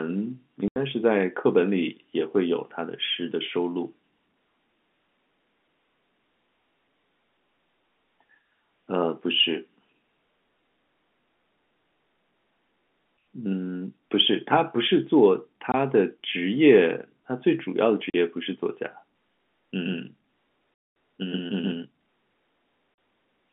们应该是在课本里也会有他的诗的收录，呃，不是，嗯，不是，他不是做他的职业，他最主要的职业不是作家，嗯嗯嗯。